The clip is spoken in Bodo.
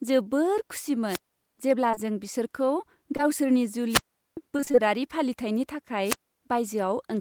जोबोद खुसिमोन, जेब्ला जों बिसोरखौ गावसोरनि जुलिनि बोसोरारि फालिथायनि थाखाय बायजोआव